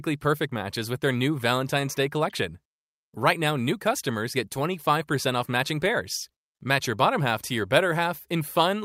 perfect matches with their new Valentine's Day collection. Right now, new customers get 25% off matching pairs. Match your bottom half to your better half in fun